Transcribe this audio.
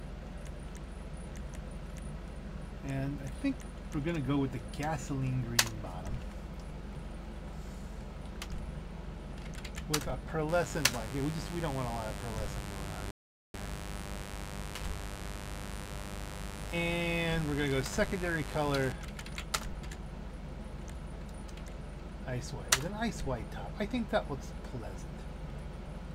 And I think we're gonna go with the gasoline green bottom with a pearlescent black. Yeah, we just we don't want a lot of pearlescent going on here. And we're gonna go secondary color Ice white with an ice white top. I think that looks pleasant.